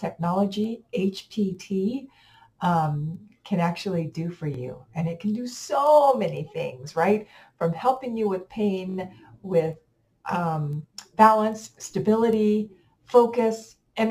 technology, HPT, um, can actually do for you. And it can do so many things, right? From helping you with pain, with um, balance, stability, focus,